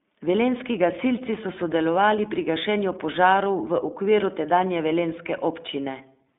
Velenjski gasilci so sodelovali pri gašenju požarov v okviru tedanje velenjske občine.